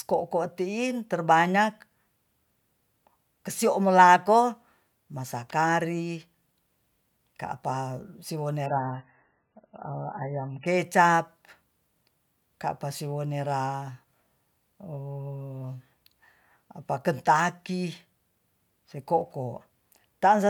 sko-sko tiin terbanyak kesiomolako masa kari kaparsionera ayam kecap kapa sioner pa kentaki seko-ko taansa